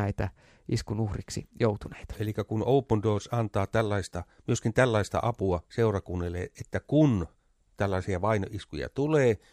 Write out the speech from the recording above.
näitä iskun uhriksi joutuneita. Eli kun Open Doors antaa tällaista, myöskin tällaista apua seurakunnille, että kun tällaisia vainoiskuja tulee,